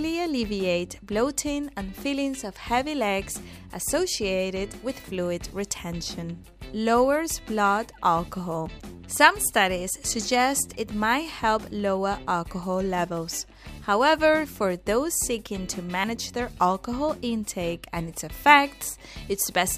alleviate bloating and feelings of heavy legs associated with fluid retention. Lowers blood alcohol. Some studies suggest it might help lower alcohol levels. However, for those seeking to manage their alcohol intake and its effects, it's best